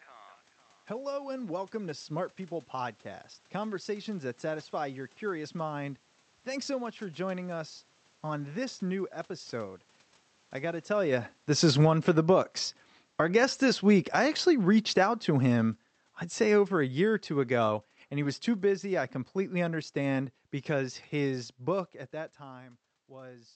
Hello and welcome to Smart People Podcast, conversations that satisfy your curious mind. Thanks so much for joining us on this new episode. I got to tell you, this is one for the books. Our guest this week, I actually reached out to him, I'd say over a year or two ago, and he was too busy. I completely understand because his book at that time was